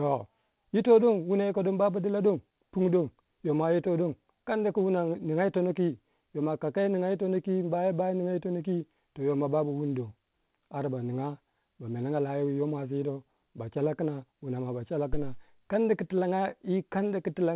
toh, yito don wuna baba tila pung don yo mwa yitodon kanda ku wuna ninga yitonou ki yomwa kakayo ninga yiti mbayo ba ninga yiti kwi to yoma baba wund dong arr baninga yiti ba menanga layowi yito, ba cala kna ba cala kna, kanda ku tilanga yi kanda ku tilanga